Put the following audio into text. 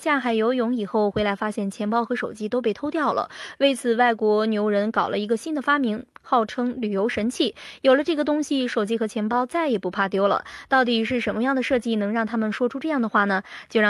下海游泳以后回来，发现钱包和手机都被偷掉了。为此，外国牛人搞了一个新的发明。号称旅游神器，有了这个东西，手机和钱包再也不怕丢了。到底是什么样的设计能让他们说出这样的话呢？就让